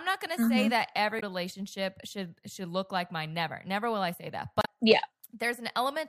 not going to mm-hmm. say that every relationship should should look like mine. Never, never will I say that. But yeah, there's an element